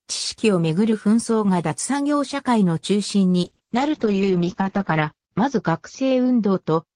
知識をめぐる紛争が脱産業社会の中心になるという見方から、まず学生運動と